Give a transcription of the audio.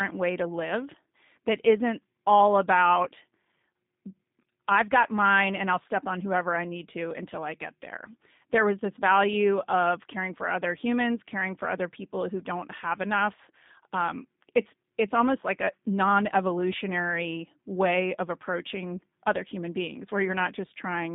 way to live that isn't all about I've got mine and I'll step on whoever I need to until I get there. There was this value of caring for other humans, caring for other people who don't have enough. Um, it's it's almost like a non-evolutionary way of approaching other human beings where you're not just trying